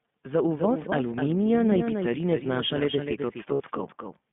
Za uvoz aluminija naj bi carine znašale deset odstotkov.